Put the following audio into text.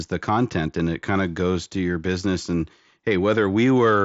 is the content, and it kind of goes to your business. And hey, whether we were